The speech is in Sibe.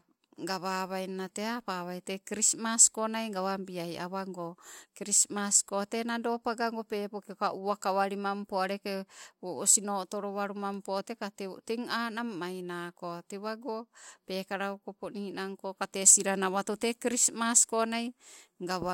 gawawaii mna tee apawai, tee kirismas ko naii gawabiaii, awago krismas ko tee nado pagago peepokeka uwakewallimampo aleke, osino otolowalumampo tewo teeng anang, mainako, teewago pekalla okopo niinangko koa tee sila nawato tee krismasko naii